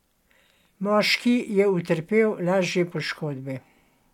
Moški je utrpel lažje poškodbe.